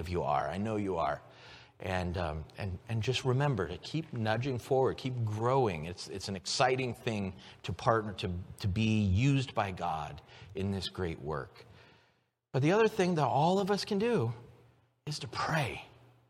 of you are. I know you are and, um, and, and just remember to keep nudging forward, keep growing. It's, it's an exciting thing to partner, to, to be used by God in this great work. But the other thing that all of us can do is to pray.